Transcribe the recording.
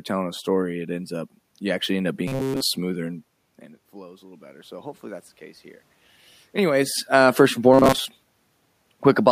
telling a story, it ends up you actually end up being a little bit smoother and, and it flows a little better. So hopefully that's the case here. Anyways, uh, first and foremost, quick